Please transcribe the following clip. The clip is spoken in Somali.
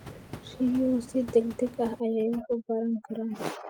Riyuhu si degdeg ah ayay wax u baran karaan.